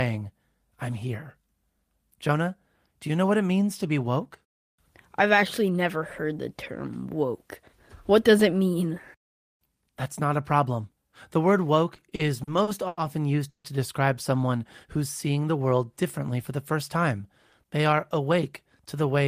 saying, I'm here. Jonah, do you know what it means to be woke? I've actually never heard the term woke. What does it mean? That's not a problem. The word woke is most often used to describe someone who's seeing the world differently for the first time. They are awake to the way